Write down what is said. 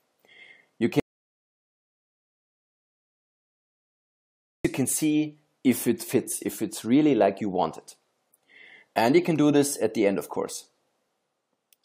You can you can see if it fits, if it's really like you want it. And you can do this at the end, of course.